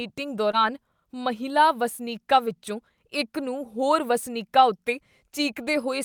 meeting ਦੌਰਾਨ ਮਹਿਲਾ ਵਸਨੀਕਾਂ ਵਿੱਚੋਂ ਇੱਕ ਨੂੰ ਹੋਰ ਵਸਨੀਕਾਂ ਉੱਤੇ ਚੀਕਦੇ ਹੋਏ